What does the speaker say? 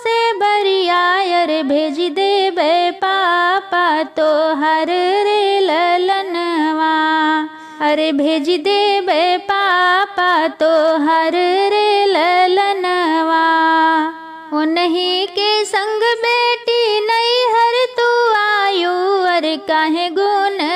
से बरिया अरे भेज दे बे पापा तो हर हर भेज दे पापा तो हर रे ललनवा उन्हीं के संग बेटी नहीं हर तू आयु अर काहे गुण